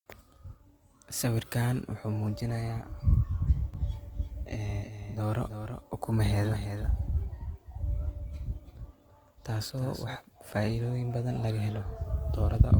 Sawirtan wuxuu muujinayaa, ah, dooro uku meheeda. Taasoo wax faa'iidooyin badan laga helo dooradda